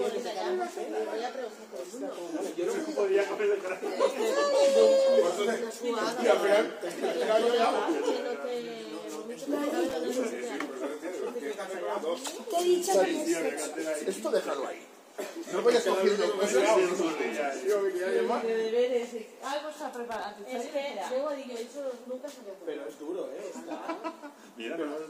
Yo no podía comer No, no, no, Te he dicho que... Esto déjalo ahí. No voy a no, no. Algo está preparado. Pero es duro, ¿eh? Mira, no